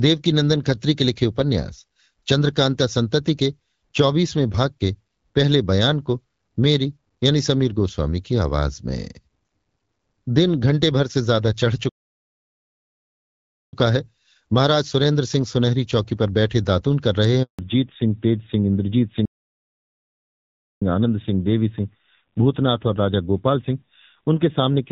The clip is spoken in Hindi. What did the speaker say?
देवकी नंदन खत्री के लिखे उपन्यास चंद्रकांता संतति के चौबीसवें भाग के पहले बयान को मेरी यानी समीर गोस्वामी की आवाज में दिन घंटे भर से ज्यादा चढ़ चुका है महाराज सुरेंद्र सिंह सुनहरी चौकी पर बैठे दातून कर रहे हैं और जीत सिंह तेज सिंह इंद्रजीत सिंह आनंद सिंह देवी सिंह भूतनाथ और राजा गोपाल सिंह उनके सामने की तरफ बैठे हुए इधर उधर की बातें कर रहे हैं